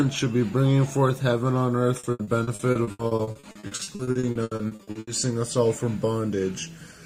should be bringing forth heaven on earth for the benefit of all, excluding none, releasing us all from bondage.